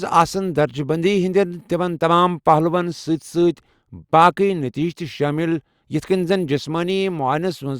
آسَن درجہ بندی ہٕنٛدِین تِمَن تمام پہلوٗوَن سۭتۍ سۭتۍ باقی نٔتجہِ تہِ شٲمِل، یِتھ کٔنۍ زن جسمٲنی مٗعاینس منز